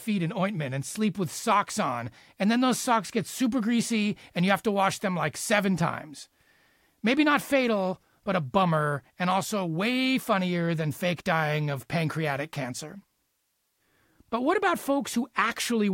feet in ointment and sleep with socks on, and then those socks get super greasy and you have to wash them like seven times. Maybe not fatal, but a bummer and also way funnier than fake dying of pancreatic cancer. But what about folks who actually